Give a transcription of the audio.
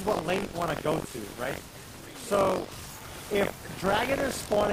what lane you want to go to, right? So, if Dragon is spawning